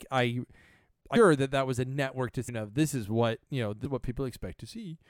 I I'm sure that that was a network decision of this is what, you know, this is what people expect to see.